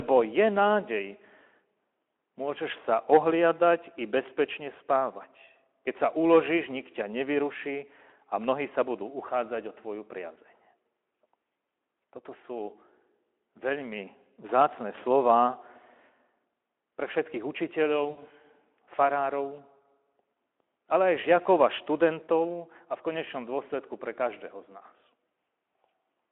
lebo je nádej. Môžeš sa ohliadať i bezpečne spávať. Keď sa uložíš, nik ťa nevyruší a mnohí sa budú uchádzať o tvoju priazeň. Toto sú veľmi vzácne slova pre všetkých učiteľov, farárov, ale aj žiakov a študentov a v konečnom dôsledku pre každého z nás.